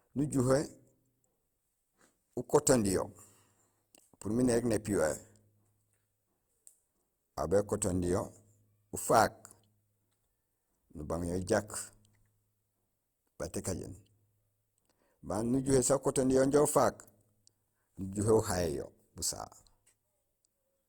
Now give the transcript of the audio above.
nujuhé ukotondi yo pour miin érég népiyohé, aw békotondi yo ufaak nabang yo jak bat ékajéén. Baan nujuhé sa ukotondi yo inja ufaak nujuhé uhayéén yo busaha